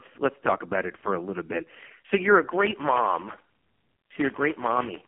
let's let's talk about it for a little bit. So you're a great mom. So you're a great mommy.